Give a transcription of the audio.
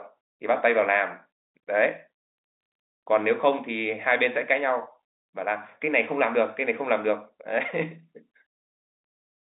thì bắt tay vào làm đấy còn nếu không thì hai bên sẽ cãi nhau bảo là cái này không làm được cái này không làm được đấy.